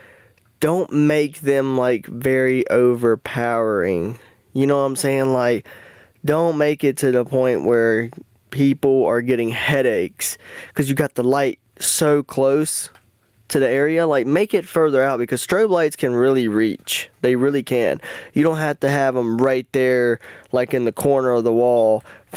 don't make them like very overpowering. You know what I'm saying? Like, don't make it to the point where people are getting headaches because you got the light so close to the area. Like, make it further out because strobe lights can really reach. They really can. You don't have to have them right there, like in the corner of the wall,